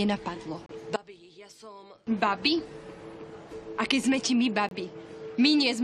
nenapadlo. Babi, ja som... Babi? keď sme ti my, babi? My nie sme